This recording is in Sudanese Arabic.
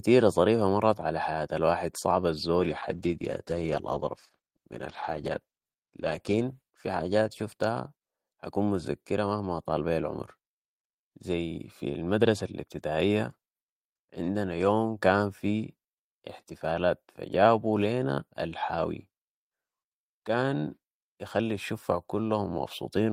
كتيره ظريفه مرت على حياه الواحد و صعب الزول يحدد ياتا هى الاظرف من كل الحاجات لكن في حاجات شفتها حكون متزكرها مهما طال بي العمر ذي في المدرسه الابتدائيه عندنا يوم كان في احتفالات فجابوا لينا الحاوي كان ويخلى الشغع كلهم مبسوطين